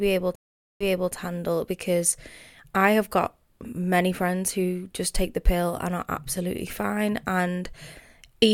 be able to handle because i have got many friends who just take the pill and are absolutely fine and